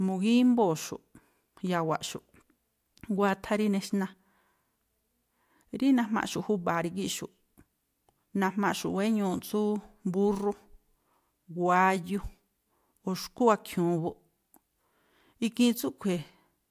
mu̱gímbóo̱xu̱ꞌ ya̱wa̱ꞌxu̱ꞌ nguáthá rí nexná. Rí najmaꞌxu̱ꞌ júba̱a rígíꞌxu̱ꞌ, najmaꞌxu̱ꞌ wéñuuꞌ tsú búrrú, wáyú, o̱ xkú a̱khiu̱un buꞌ. Ikhiin tsúꞌkhui̱